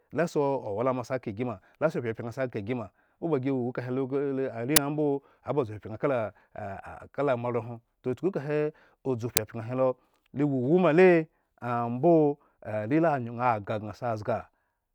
la si ola owlama sia kogi ma, la si opyapyan, kala kala a ah kala moarehwon toh ehuku kahe udzu pyapyan helo lo wola iwu male, ambo are la ŋyun agah gŋa siazga